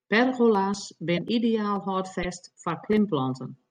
Pergola's binne in ideaal hâldfêst foar klimplanten.